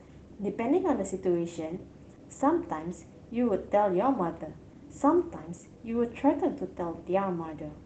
depending on the situation some times you would tell your mother some times you will threaten to tell their mother